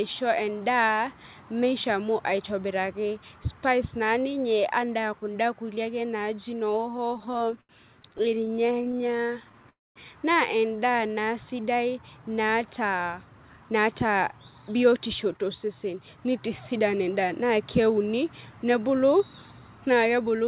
aisho endaa mishamu aitobiraki ,spice na ninye ana kunda kulie naji hoho, irnyanya, na endaa na sidai naatavbiotisho sidai tosesen na keuni nebulu na kebulu